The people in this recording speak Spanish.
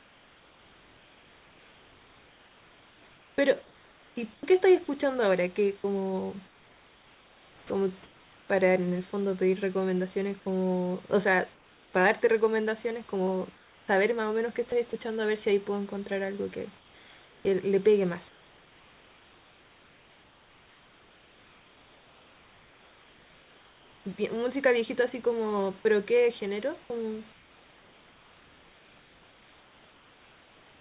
pero ¿y tú qué estás escuchando ahora? Que como, como para en el fondo pedir recomendaciones como, o sea, para darte recomendaciones como saber más o menos qué estás escuchando a ver si ahí puedo encontrar algo que, que le pegue más. vi- música viejito así como, ¿pero qué género? Como,